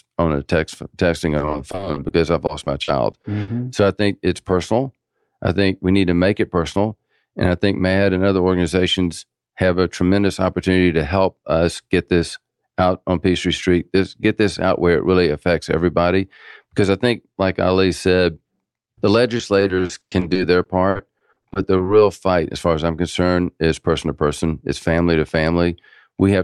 on a text, texting on the phone because I've lost my child. Mm-hmm. So I think it's personal. I think we need to make it personal. And I think MADD and other organizations have a tremendous opportunity to help us get this out on Peachtree Street, this, get this out where it really affects everybody. Because I think, like Ali said, the legislators can do their part, but the real fight, as far as I'm concerned, is person to person, it's family to family we have